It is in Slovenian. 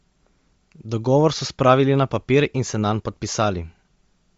Dogovor so spravili na papir in se nanj podpisali.